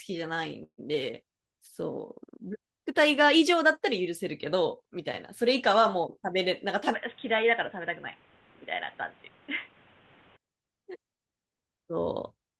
きじゃないんで、そう、ブラックタイガー以上だったら許せるけど、みたいな。それ以下はもう食べれ、なんか食べ、嫌いだから食べたくない。みたいな感じ。そう。